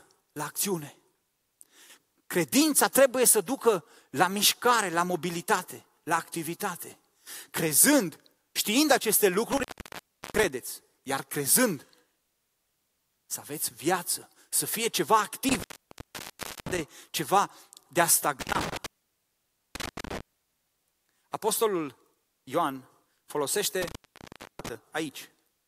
la acțiune. Credința trebuie să ducă la mișcare, la mobilitate, la activitate. Crezând, știind aceste lucruri, credeți. Iar crezând, să aveți viață, să fie ceva activ. de ceva de a stagna. Apostolul Ioan folosește dată, aici,